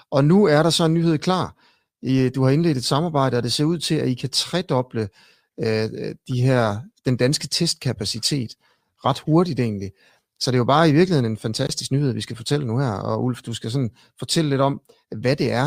Og nu er der så en nyhed klar. I, du har indledt et samarbejde, og det ser ud til, at I kan tredoble øh, de her, den danske testkapacitet ret hurtigt egentlig. Så det er jo bare i virkeligheden en fantastisk nyhed, vi skal fortælle nu her. Og Ulf, du skal sådan fortælle lidt om, hvad det er,